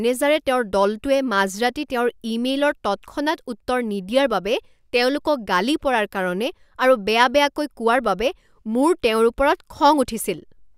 মেনেজাৰে তেওঁৰ দলটোৱে মাজৰাতি তেওঁৰ ইমেইলৰ তৎক্ষণাত উত্তৰ নিদিয়াৰ বাবে তেওঁলোকক গালি পৰাৰ কাৰণে আৰু বেয়া বেয়াকৈ কোৱাৰ বাবে মোৰ তেওঁৰ ওপৰত খং উঠিছিল।